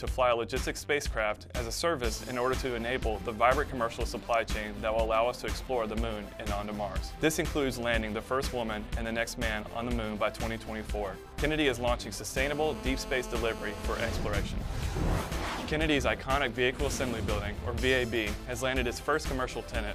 to fly a logistics spacecraft as a service in order to enable the vibrant commercial supply chain that will allow us to explore the moon and onto Mars. This includes landing the first woman and the next man on the moon by 2024. Kennedy is launching sustainable deep space delivery for exploration. Kennedy's iconic Vehicle Assembly Building, or VAB, has landed its first commercial tenant.